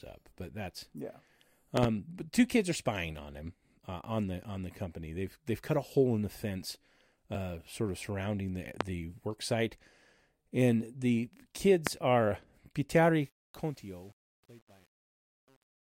up. But that's yeah. Um, but two kids are spying on him uh, on the on the company. They've they've cut a hole in the fence, uh, sort of surrounding the the work site, and the kids are Pietari Kontio, played by Onni